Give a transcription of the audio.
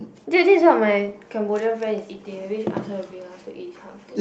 dude this is what my Cambodia friend is eating maybe we should ask her to bring us to eat this kind of thing